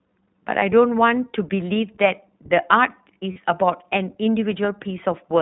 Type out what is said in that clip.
but I don't want to believe that the art is about an individual piece of